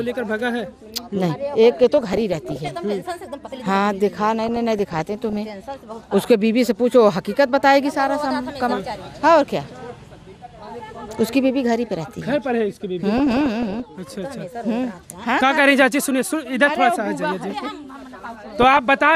लेकर भगा है नहीं एक के तो घर ही रहती है हाँ दिखा नहीं नहीं नहीं दिखाते तुम्हें उसके बीबी से पूछो हकीकत बताएगी सारा सामान कमा हाँ और क्या उसकी बीबी घर ही पे रहती है घर पर है इसकी बीबी हम्म, हम्म, हम्म, अच्छा अच्छा क्या कह रही चाची सुनिए इधर थोड़ा सा आ जाइए तो आप बता